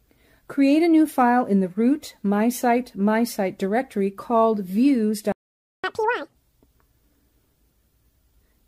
Create a new file in the root mysite mysite directory called views.py.